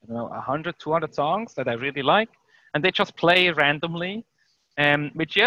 I don't know, 100, 200 songs that I really like, and they just play randomly. Um, which,